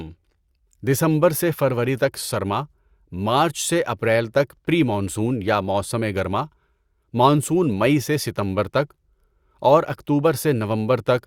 دسمبر سے فروری تک سرما، مارچ سے اپریل تک پری مانسون یا موسم گرما، مانسون مئی سے ستمبر تک، اور اکتوبر سے نومبر تک